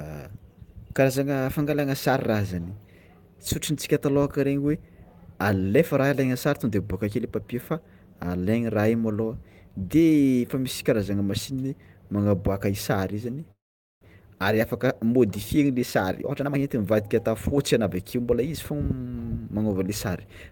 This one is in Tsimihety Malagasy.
karazagna fangalagna sary raha zany, tsy hotritsika talôka regny alefa raha alaigny sary de miboaka i sary araka môdifieny le sary, ôhatra ana mainty mivadika atao fôtsy anao bakeo mbola izy fôngna magnôva le sary